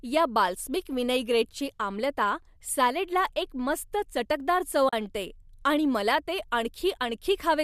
या बाल्समिक विनैग्रेटची आम्लता सॅलडला एक मस्त चटकदार चव आणते आणि मला ते आणखी आणखी खावेसे